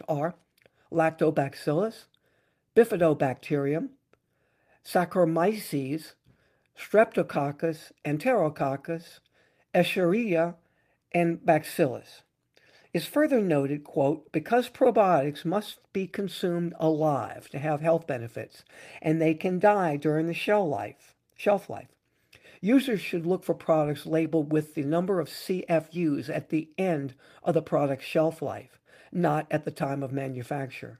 are lactobacillus, bifidobacterium, saccharomyces, streptococcus, enterococcus, escherichia, and bacillus. It's further noted, quote, because probiotics must be consumed alive to have health benefits, and they can die during the shelf life, shelf life. Users should look for products labeled with the number of CFUs at the end of the product's shelf life, not at the time of manufacture.